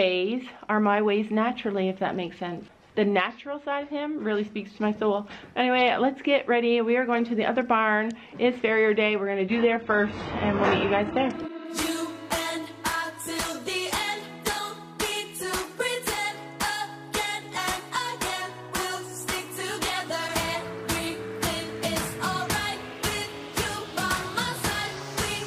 ways are my ways naturally, if that makes sense. The natural side of him really speaks to my soul. Anyway, let's get ready. We are going to the other barn. It's farrier day. We're going to do there first and we'll meet you guys there.